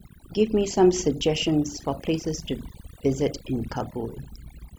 give me some suggestions for places to visit in Kabul